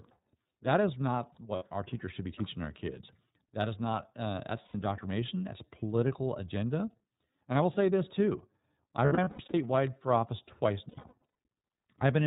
That is not what our teachers should be teaching our kids. That is not uh, that's indoctrination. That's political agenda. And I will say this too: I ran for statewide for office twice now. I've been